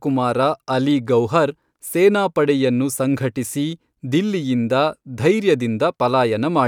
ರಾಜಕುಮಾರ ಅಲಿ ಗೌಹರ್ ಸೇನಾಪಡೆಯನ್ನು ಸಂಘಟಿಸಿ ದಿಲ್ಲಿಯಿಂದ ಧೈರ್ಯದಿಂದ ಪಲಾಯನ